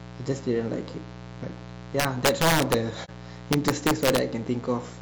I just didn't like it like ya that's all on this interesting story I can think of